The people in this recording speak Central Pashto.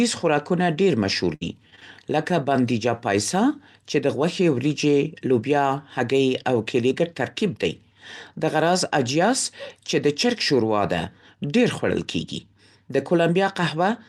خوراکونه ډېر مشهور دي. لکه «باندیجا پایسا» چې د غوښې، وریجو، لوبیا، هګۍ او کیلې ګډ ترکیب دی. دغه راز «آجیاس» چې د چرګ شوروا ده، ډېر خوړل کېږي. د کولمبیا قهوه